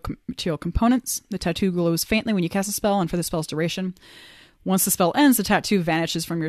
com- material components. The tattoo glows faintly when you cast a spell and for the spell's duration. Once the spell ends, the tattoo vanishes from your